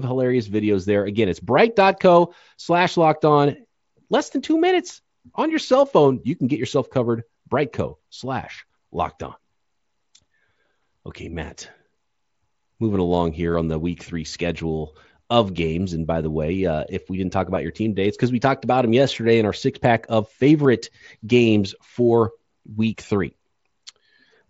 hilarious videos there. Again, it's brite.co slash locked on. Less than two minutes on your cell phone, you can get yourself covered. BriteCo slash locked on. Okay, Matt, moving along here on the week three schedule of games. And by the way, uh, if we didn't talk about your team dates, because we talked about them yesterday in our six pack of favorite games for week three.